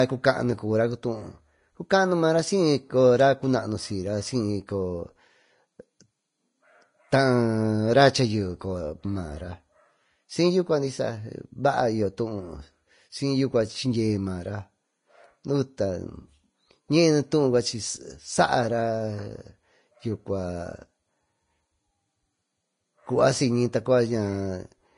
cacanu cubira cubi tuú cacaanu nu maara siy raa cuu ñannu siyra siycoyo taa raa chaye cuyo maara siy yucuari y yo baá maa tuú siy yucua chindye maara uta ñiy y yo tuú cuachi saara yucua cuasiñi cua